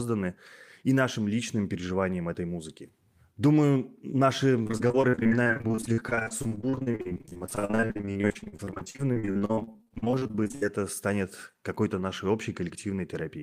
созданы, и нашим личным переживаниям этой музыки. Думаю, наши разговоры временами будут слегка сумбурными, эмоциональными и не очень информативными, но, может быть, это станет какой-то нашей общей коллективной терапией.